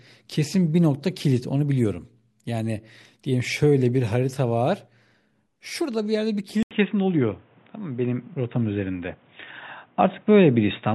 kesin bir nokta kilit onu biliyorum. Yani diyelim şöyle bir harita var. Şurada bir yerde bir kilit kesin oluyor. Tamam mı? Benim rotam üzerinde. Artık böyle bir İstanbul.